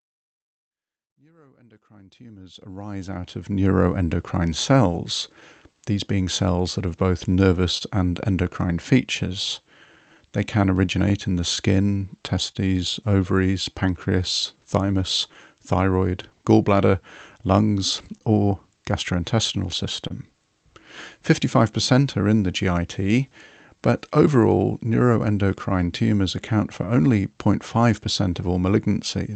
Neuroendocrine tumours arise out of neuroendocrine cells, these being cells that have both nervous and endocrine features, they can originate in the skin, testes, ovaries, pancreas, thymus, thyroid, gallbladder, lungs, or gastrointestinal system. 55% are in the GIT, but overall, neuroendocrine tumours account for only 0.5% of all malignancies